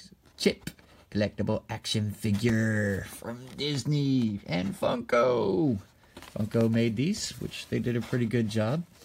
Chip, collectible action figure from Disney and Funko. Funko made these, which they did a pretty good job.